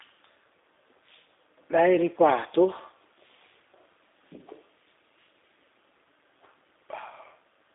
voresiura vatarapato